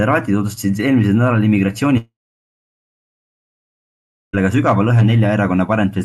Moderaatid otsustasid eelmisel nädalal immigratsioonivastastele sellega sügava lõhe nelja erakonna